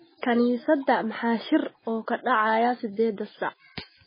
Kaniisadda maxaa shir oo ka dhacaya siddeeda saac